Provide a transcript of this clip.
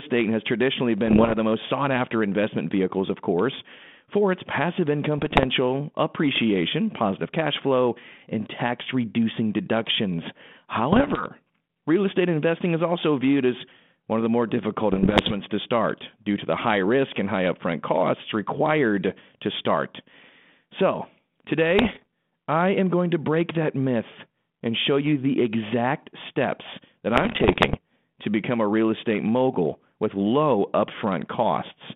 estate has traditionally been one of the most sought after investment vehicles, of course, for its passive income potential, appreciation, positive cash flow, and tax reducing deductions. However, real estate investing is also viewed as one of the more difficult investments to start due to the high risk and high upfront costs required to start. So, today, I am going to break that myth and show you the exact steps that I'm taking to become a real estate mogul with low upfront costs.